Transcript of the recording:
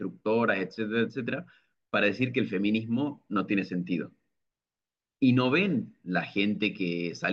destructoras, etcétera, etcétera, para decir que el feminismo no tiene sentido. Y no ven la gente que sale